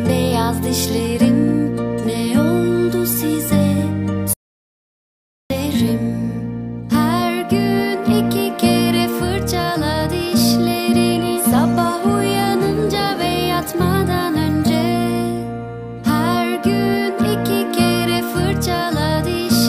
bembeyaz dişlerim